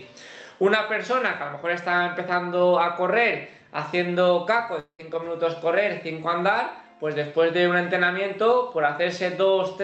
una persona que a lo mejor está empezando a correr haciendo caco 5 minutos correr, 5 andar, pues después de un entrenamiento, por hacerse 2,